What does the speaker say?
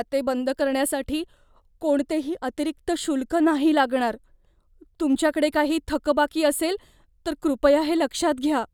खाते बंद करण्यासाठी कोणतेही अतिरिक्त शुल्क नाही लागणार. तुमच्याकडे काही थकबाकी असेल तर कृपया हे लक्षात घ्या.